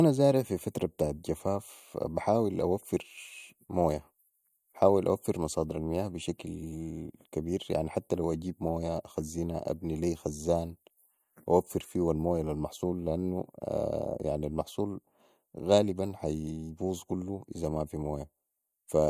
انا زارع في فترة بتاعت جفاف بحاول اوفر مويه احاول اوفر مصادر المياء بشكل كبير يعني حتي لواجيب مويه اخزنا أبني لي خزان واوفر فيهو المويه لي المحصول لأنو المحصول غالبا ح يبوظ كلو إذا مافي مويه فا